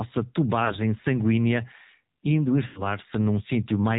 nossa tubagem sanguínea, indo instalar-se num sítio mais